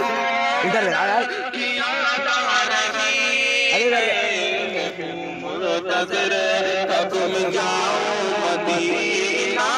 यार नजर इधर मुंतजर कब जाऊं मदीना